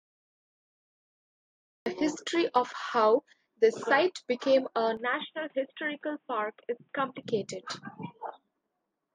history of how the site became a National Historical Park is complicated.